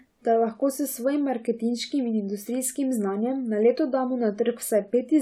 da lahko s svojim marketinškim in industrijskim znanjem na leto damo na trg vsaj pet